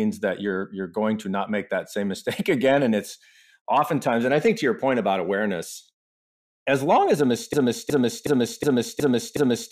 means that you're you're going to not make that same mistake again. And it's oftentimes, and I think to your point about awareness, as long as a mistake